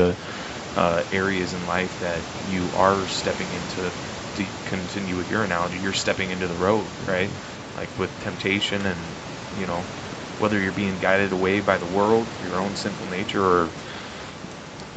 the uh, areas in life that you are stepping into to continue with your analogy, you're stepping into the road, mm-hmm. right? Mm-hmm. Like with temptation and, you know, whether you're being guided away by the world, your own sinful nature, or